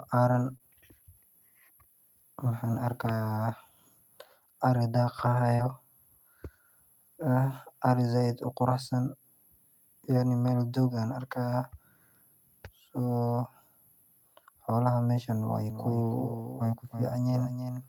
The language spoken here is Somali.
aaran waxaan arki haaya ari daaqi haayo oo sait uqurux an xolaha waay fican yihiin